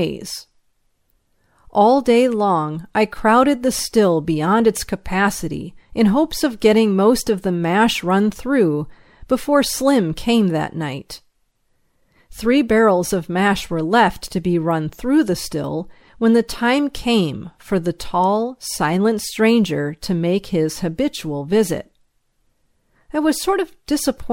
days. All day long, I crowded the still beyond its capacity in hopes of getting most of the mash run through before Slim came that night. Three barrels of mash were left to be run through the still when the time came for the tall, silent stranger to make his habitual visit. I was sort of disappointed